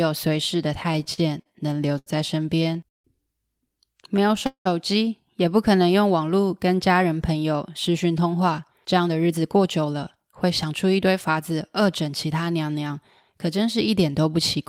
有随侍的太监能留在身边。没有手机，也不可能用网络跟家人朋友视讯通话。这样的日子过久了，会想出一堆法子恶整其他娘娘。可真是一点都不奇